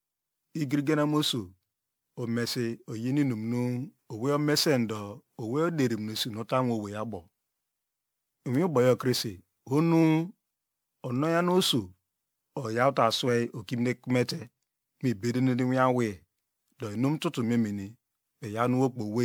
igiri genorm oso umesi oyin inimi owey omesendon owey odonmunutanu owey abo inwiboya krese ohom onyam ewey oso do oyawte aswai okini kumete nu denete inwi awiye do inuntutu nene miyaw wokpey